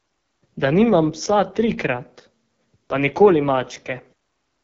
Da nimam psa trikrat, pa nikoli mačke.